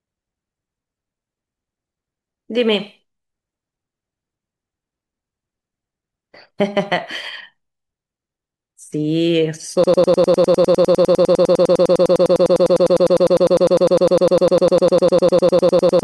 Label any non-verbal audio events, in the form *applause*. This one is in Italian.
Dimmi. *laughs* Sì, so-